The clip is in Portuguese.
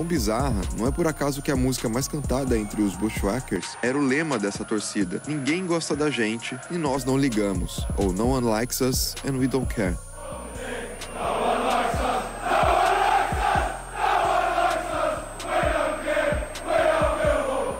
bizarra, não é por acaso que a música mais cantada entre os Bushwhackers era o lema dessa torcida: Ninguém gosta da gente e nós não ligamos, ou No one likes us and we don't care.